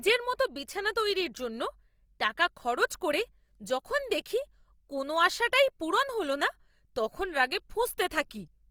নিজের মতো বিছানা তৈরির জন্য টাকা খরচ করে যখন দেখি কোনও আশাটাই পূরণ হল না তখন রাগে ফুঁসতে থাকি।